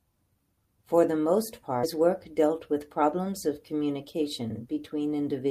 For the most part, his work dealt with problems of communication between